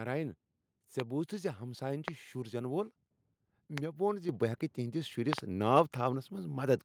ناراین، ژےٚ بوٗزتھٕ ز ہمساین چھ شر زینہٕ وول؟ تمہ ووٚن ز بہٕ ہٮ۪کہٕ تہنٛدس شرس ناو تھاونس منٛز مدد